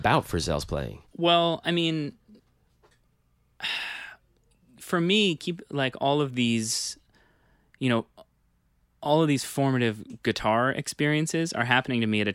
about Frisell's playing? Well, I mean, for me, keep like all of these, you know, all of these formative guitar experiences are happening to me at a